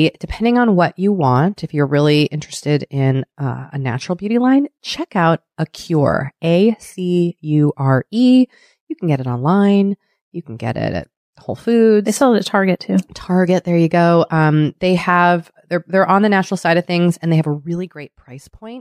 depending on what you want if you're really interested in uh, a natural beauty line check out Acure a c u r e you can get it online you can get it at Whole Foods. They sell it at Target too. Target, there you go. Um, they have they're they're on the natural side of things, and they have a really great price point.